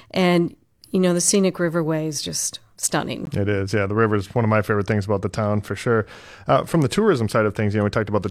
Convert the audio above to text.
and you know, the scenic riverway is just stunning. It is, yeah. The river is one of my favorite things about the town for sure. Uh, from the tourism side of things, you know, we talked about the